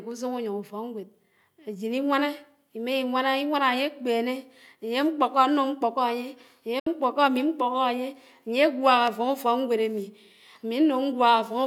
k'ùsàñ àyóñ ùfòkñgwéd ásid íwáná, ímá íwáná, iwáná, ányé kpéné, ányé ámkpókó ánúñ mkpókó ányé, ányé ámkpókó ámí mkpókó ányé, ányé gwák áfoñ ùfòkñgwed ámí, ámí n̄nùñ ñgwák ǎfóñ